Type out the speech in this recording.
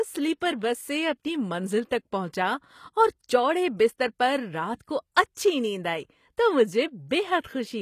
sleeper bus سے اپنی منزل تک پہنچا اور چوڑے بستر پر رات کو اچھی نیند آئی تو مجھے بے حد خوشی